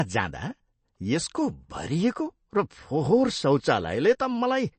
जाँदा यसको भरिएको र फोहोर शौचालयले त मलाई